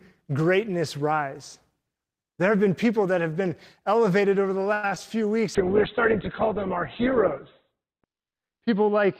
greatness rise. There have been people that have been elevated over the last few weeks, and we're starting to call them our heroes. People like